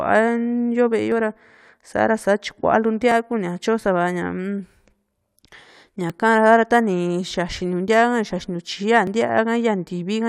tyikua yo ve´e ra sa´ra sa tyikua lu ntíaa kunia tyo sava ña ñaka ra sara tani xaxi yu ntíaa ni xaxi tyi ya ntíaa ha ya ntivi ha